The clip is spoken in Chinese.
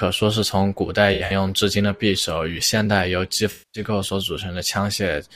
可说是从古代延用至今的匕首，与现代由击发构所组成的枪械